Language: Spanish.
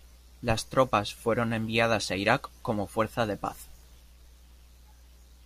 Las tropas fueron enviadas a Irak como fuerza de paz.